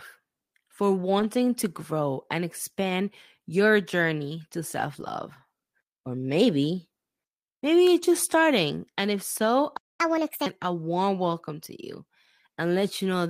for wanting to grow and expand your journey to self love. Or maybe, maybe you're just starting. And if so, I want to extend a warm welcome to you and let you know